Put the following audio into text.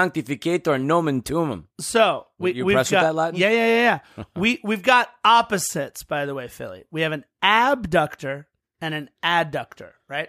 sanctificator nomen tuum. So we, you we've got Latin? yeah, yeah, yeah. yeah. we we've got opposites, by the way, Philly. We have an abductor and an adductor, right?